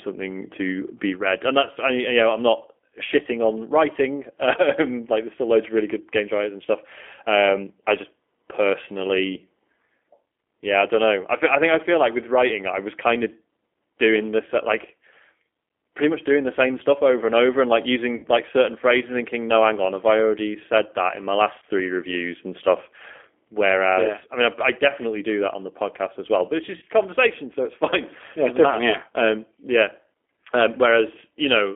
something to be read. And that's, I, you know, I'm not shitting on writing. Um, like there's still loads of really good games writers and stuff. Um, I just personally, yeah, I don't know. I, feel, I think I feel like with writing, I was kind of doing this like pretty much doing the same stuff over and over and like using like certain phrases and thinking, no, hang on, have I already said that in my last three reviews and stuff? Whereas, yeah. I mean, I, I, definitely do that on the podcast as well, but it's just conversation, so it's fine. Yeah, it's different. Matter. Yeah, um, yeah. Um, whereas, you know,